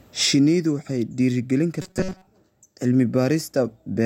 Shinnidu waxay dhiirigelin kartaa cilmi-baarista